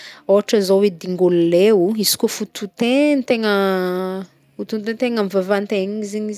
Ôhatra zao e, dingôlo ley o, izy kaofa otaotaigntegna- otaotaigntegna amy vavantegna zegny